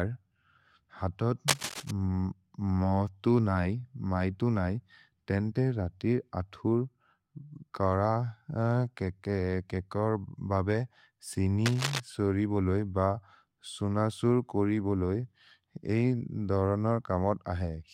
हतत् मैतु नै तेन्ते रतिर् अथुर् कर केकर् बबे सिनिसोरि बोलोइ ब सुनसुर् कोरि बोलोइ एइ दरनर् कमोत् अहे।